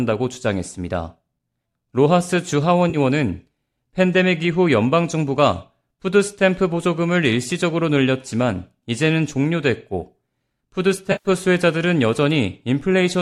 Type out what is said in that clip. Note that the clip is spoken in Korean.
한다고 주장했습니다. 로하스 주하원 의원은 팬데믹 이후 연방정부가 푸드스탬프 보조금을 일시적으로 늘렸지만 이제는 종료됐고 푸드스탬프 수혜자들은 여전히 인플레이션으로